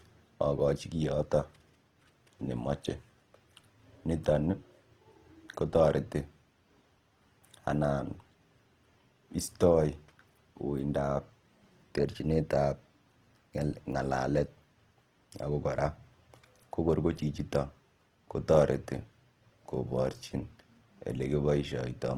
akochi koyoto nemoche niton kotoreti ana istoi uindap terchinet ap ngalalet ako kora ko kor ko chichito kotoreti koborchin olekiboishoitoi